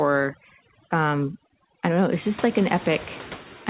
for? Um, I don't know. It's just like an epic,